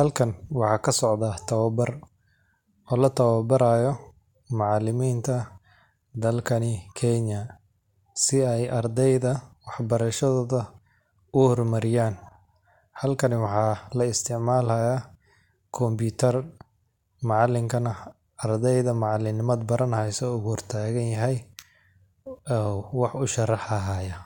Halkan waxaa ka socdaa tawabar oo la tawabaraayo macalimiinta dalkani kenya si ay ardeyda wax barashadooda u hormariyaan ,halkani waxaa la isticmalayaa combiitar macalinkana ardeyda macalin nimad baran haysouu hor tagan yahay uu wax u sharax hayaa